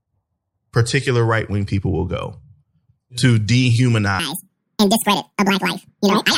particular right wing people will go to dehumanize and discredit a black life. You know, right. I got